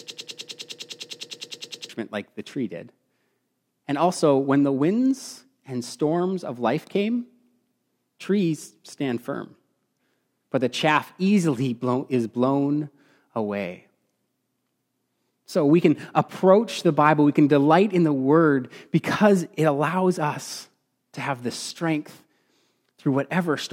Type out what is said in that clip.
nourishment like the tree did. And also, when the winds and storms of life came, trees stand firm, but the chaff easily blown, is blown away. So we can approach the Bible, we can delight in the Word because it allows us to have the strength through whatever